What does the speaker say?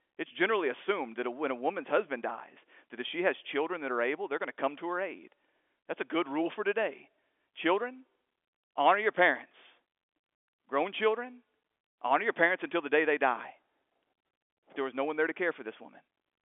It's generally assumed that when a woman's husband dies, that if she has children that are able, they're going to come to her aid. That's a good rule for today. Children, honor your parents. Grown children, honor your parents until the day they die. But there was no one there to care for this woman.